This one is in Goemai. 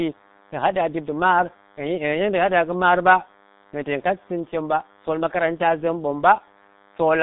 yi hen haɗa dip nda̱ maar, hen hen nɗe haɗa ga̱maar ba hen tong kat sa̱ntiem ba sool makaranta zem ɓop ba sool